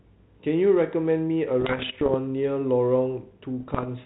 can you recommend me a restaurant near Lorong Tukang